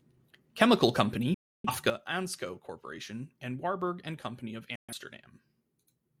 Chemical Company, Agfa Ansco Corporation, and Warburg and Company of Amsterdam.